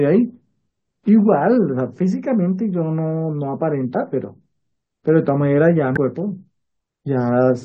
de ahí. Igual, o sea, físicamente yo no, no aparento edad, pero, pero de todas maneras ya mi cuerpo ya